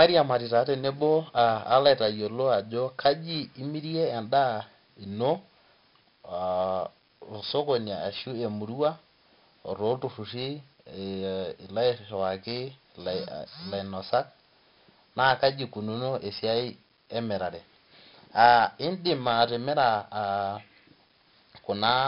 Mairiamari taa tenebo alo aitayiolo ajo kaji imirie en'daa ino tosokoni ashu emurua o tolturhurhi ilo airhiwaki ilainosak naa kaji ikunuuno esiai emirare Aa in'dim atimira Kuna